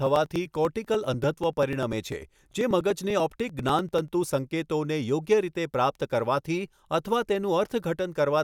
થવાથી કોર્ટીકલ અંધત્વ પરિણમે છે, જે મગજને ઓપ્ટિક જ્ઞાનતંતુ સંકેતોને યોગ્ય રીતે પ્રાપ્ત કરવાથી અથવા તેનું અર્થઘટન કરવાથી